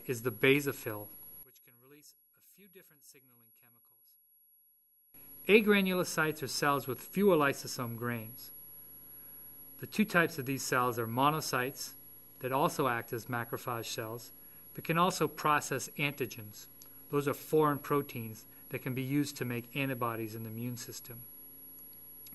is the basophil, which can release a few different signaling chemicals. Agranulocytes are cells with fewer lysosome grains. The two types of these cells are monocytes that also act as macrophage cells, but can also process antigens. Those are foreign proteins that can be used to make antibodies in the immune system.